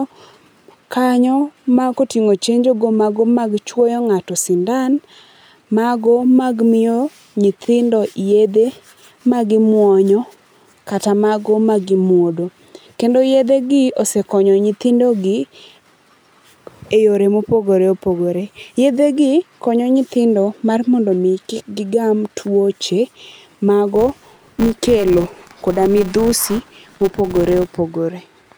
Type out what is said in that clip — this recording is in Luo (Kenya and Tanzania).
kanyo ma kotingo chenjo go mag chuoyo ngato sindan, mago mag miyo nyithindo yedhe magimuonyo kata mago ma gimodho Kendo yedhegi osekonyo nyithindo gi e yore mopogore opogore. Yedhe gi konyo nyithindo mar mondo kik gigam tuoche mago mikelo koda midhusi mopogore opogore